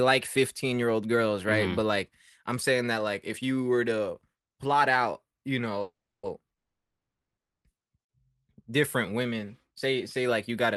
like 15 year old girls, right? Mm. But like I'm saying that like if you were to plot out, you know, different women, say say like you got a